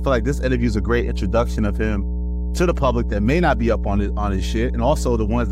feel like this interview is a great introduction of him to the public that may not be up on it on his shit, and also the ones